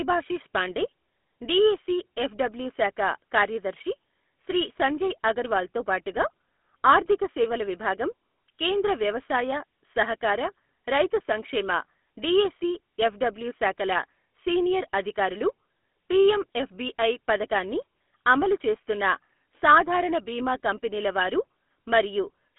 Debashish Pandey, DAC FW శాఖ కార్యదర్శి శ్రీ సంజయ్ అగర్వాల్తో పాటుగా ఆర్థిక సేవల విభాగం, కేంద్ర వ్యవసాయ, సహకార, రైతు సంక్షేమ డీఏసీ ఎఫ్డబ్ల్యూ శాఖల సీనియర్ అధికారులు, పీఎంఎఫ్బీఐ పథకాన్ని అమలు చేస్తున్న సాధారణ బీమా కంపెనీల వారు మరియు